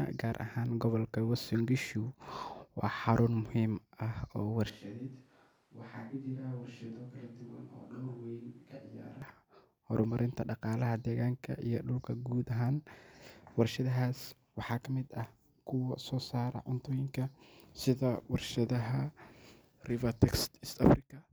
gar ahaan goblaka Wasingishu waxa xaruun muhim ah warshadeed waxakajira warshada kala duwan dowr weeyn kaciyara hormarinta daqalaha deeganka iyo dulka guud ahan warshadahas waxa kamid aah kuwa sosaara cuntoyinka sida warshadaha River Taxis East Africa